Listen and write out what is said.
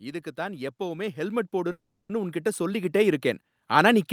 இதுக்குதான் எப்பவுமே ஹெல்மெட் போடுன்னு உன்கிட்ட சொல்லிக்கிட்டே இருக்கேன். ஆனா நீ கேட்கிறதே இல்லை.